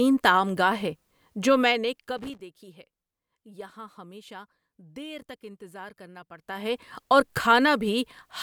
طعام گاہ ہے جو میں نے کبھی دیکھی ہے۔ یہاں ہمیشہ دیر تک انتظار کرنا پڑتا ہے اور کھانا بھی